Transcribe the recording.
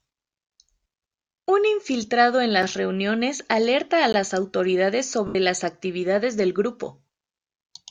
Un infiltrado en las reuniones alerta a las autoridades sobre las actividades del grupo.